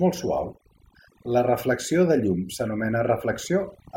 molt suau, la reflexió de llum s'anomena reflexió